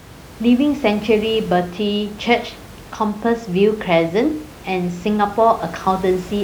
Living Sanctuary Brethren Church Compassvale Crescent and Singapore Accountancy